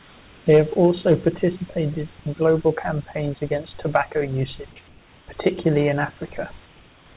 They have also participated in global campaigns against tobacco usage, particularly in Africa.